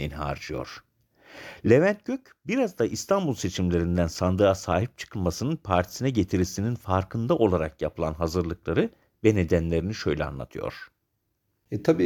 harcıyor. Levent Gök biraz da İstanbul seçimlerinden sandığa sahip çıkılmasının partisine getirisinin farkında olarak yapılan hazırlıkları ve nedenlerini şöyle anlatıyor. E, tabii